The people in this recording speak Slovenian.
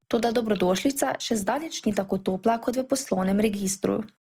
Toda dobrodošlica še zdaleč ni tako topla kot v poslovnem registru.